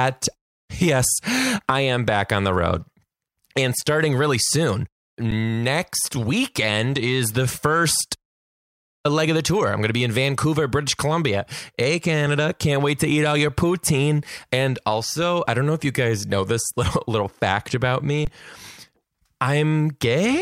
yes, I am back on the road. And starting really soon, next weekend is the first leg of the tour. I'm going to be in Vancouver, British Columbia. Hey, Canada, can't wait to eat all your poutine. And also, I don't know if you guys know this little, little fact about me. I'm gay,